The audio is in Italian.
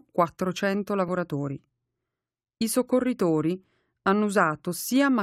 400 lavoratori. I soccorritori hanno usato sia